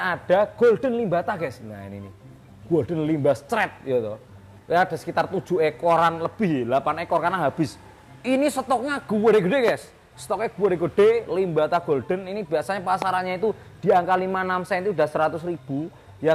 ada golden limbata, guys. Nah, ini nih golden limbas stret gitu. Ya, ya, ada sekitar 7 ekoran lebih, 8 ekor karena habis. Ini stoknya gue gede guys. Stoknya gue gede, limbata golden ini biasanya pasarannya itu di angka 56 cm udah 100 ribu, yang